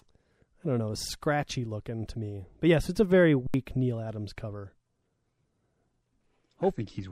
I don't know, scratchy looking to me. But yes, it's a very weak Neal Adams cover. I think he's